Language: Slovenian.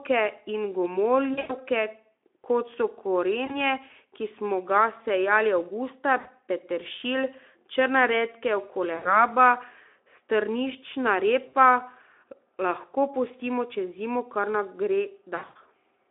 in gomoljevke, kot so korenje, ki smo ga sejali avgusta, peteršilj, črna redkev, koleraba, strniščna repa, lahko pustimo čez zimo kar na gredah.